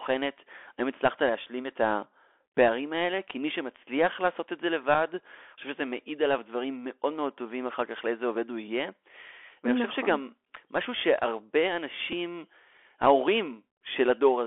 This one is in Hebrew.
בוחנת האם הצלחת להשלים את הפערים האלה, כי מי שמצליח לעשות את זה לבד, אני חושב שזה מעיד עליו דברים מאוד מאוד טובים אחר כך לאיזה עובד הוא יהיה. ואני חושב נכון. שגם משהו שהרבה אנשים, ההורים של הדור